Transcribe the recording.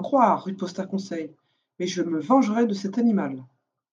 croire, riposta Conseil, mais je me vengerai de cet animal.